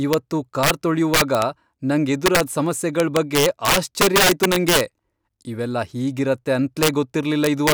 ಇವತ್ತು ಕಾರ್ ತೊಳ್ಯುವಾಗ ನಂಗ್ ಎದುರಾದ್ ಸಮಸ್ಯೆಗಳ್ ಬಗ್ಗೆ ಆಶ್ಚರ್ಯ ಆಯ್ತು ನಂಗೆ, ಇವೆಲ್ಲ ಹೀಗಿರತ್ತೆ ಅಂತ್ಲೇ ಗೊತ್ತಿರ್ಲಿಲ್ಲ